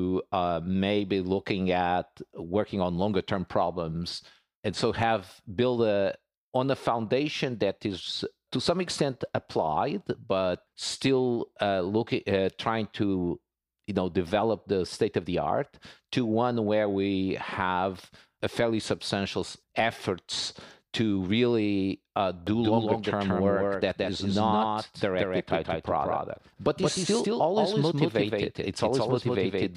uh, may be looking at working on longer term problems. And so have build a, on a foundation that is to some extent applied, but still uh, looking, uh, trying to you know develop the state of the art to one where we have a fairly substantial efforts to really uh, do longer term work that is not directly tied to product but is still always motivated it's always motivated